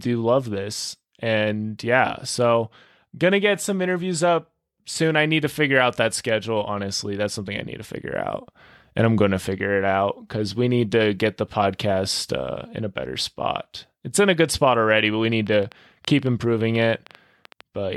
do love this. And yeah, so gonna get some interviews up soon. I need to figure out that schedule, honestly. That's something I need to figure out. And I'm gonna figure it out because we need to get the podcast uh, in a better spot. It's in a good spot already, but we need to keep improving it. But